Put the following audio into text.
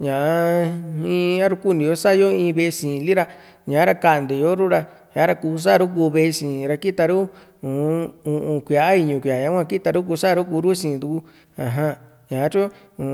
ñá in a´ru kuni yo sa´a yo in ve´e siinli ra ña´ra kantiyo ru ra sa´ra kuu sa´ru kuu ve´e siin ra kita ru uu-n u´un kuía a iñu kuía ñaka hua kita ru kusa´ru kuru siintu ku aja ñatyu